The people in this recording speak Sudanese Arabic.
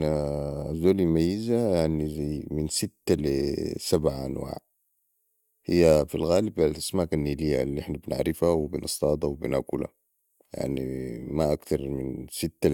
الزول يميزا يعني زي من سته لي سبعة انواع هي في الغالب الاسماك النيليه النحنا بنعرفا وبنصطاده وبناكولايعني ما اكتر من سته